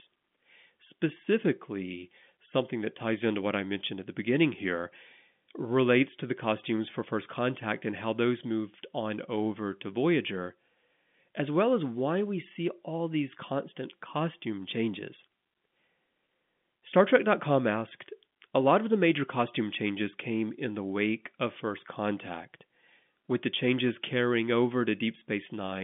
Specifically, something that ties into what I mentioned at the beginning here relates to the costumes for First Contact and how those moved on over to Voyager, as well as why we see all these constant costume changes. StarTrek.com asked A lot of the major costume changes came in the wake of First Contact, with the changes carrying over to Deep Space Nine